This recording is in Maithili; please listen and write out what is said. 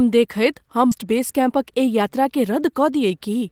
देखैत हम बेस कैम्पक एहि यात्राकेँ रद्द कऽ दियै की?